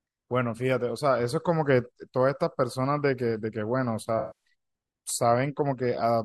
Bueno, fíjate, o sea, eso es como que todas estas personas de que, de que bueno, o sea, saben como que